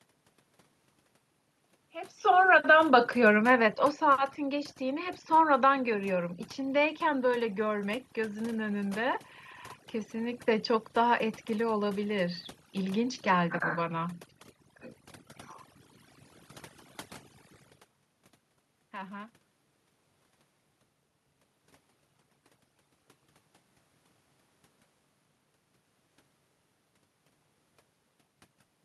Hep sonradan bakıyorum. Evet, o saatin geçtiğini hep sonradan görüyorum. İçindeyken böyle görmek gözünün önünde kesinlikle çok daha etkili olabilir. İlginç geldi bu bana. Hı hı.